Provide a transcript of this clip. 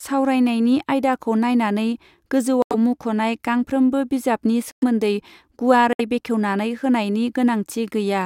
सवरायनायनि आयदाखौ नायनानै गोजौआव मुंख नाय गांफ्रामबो बिजाबनि सोमोन्दै गुवारै बेखेवनानै होनायनि गोनांथि गैया.